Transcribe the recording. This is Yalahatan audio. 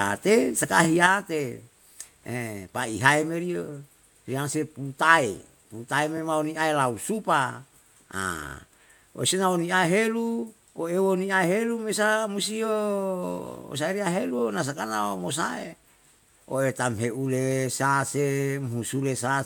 haiyate saka ahiyate, pahiae me riyo. Yang se pung tai, pung tai me mau ni ae lau supa osena ni'a helu, woeu ni'a helu me sa musio osae riya heluo nasaka na mo sae, o'etam heule sa se, umhusule sa